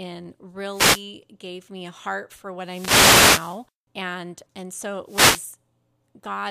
in really gave me a heart for what i'm doing now and and so it was god